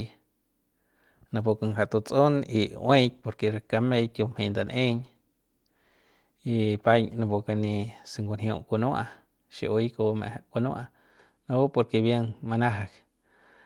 napu nja tutsꞌun y ueik porke re kameik bumjei ndaneiñ y paiñ napu kanei se ngunjiu kunuaꞌa xiꞌiui kupu maejep kunuaꞌa napu porke bien manaja